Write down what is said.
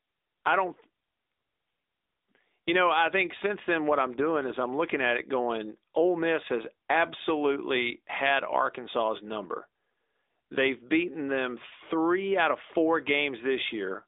I don't. You know, I think since then, what I'm doing is I'm looking at it going, Ole Miss has absolutely had Arkansas's number. They've beaten them three out of four games this year,